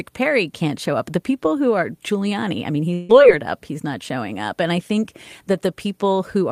Rick Perry can't show up. The people who are Giuliani, I mean, he's lawyered up. He's not showing up, and I think that the people who